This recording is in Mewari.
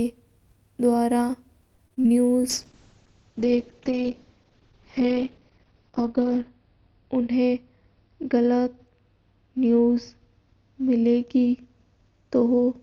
माता और मीडया माता विस्तास कर या करा हा। अगर उन को गलत न्यूज़ मिल गी तो